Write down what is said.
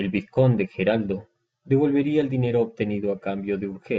el vizconde Geraldo devolvería el dinero obtenido a cambio de Urgel.